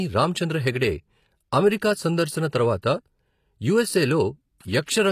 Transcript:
Ramachandra Hegde America సందర్శన తర్వాత యూఎస్ఏలో యక్షరంగా